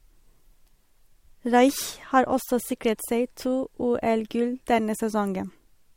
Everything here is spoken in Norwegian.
Raich har også sikret seg to OL-gull denne sesongen.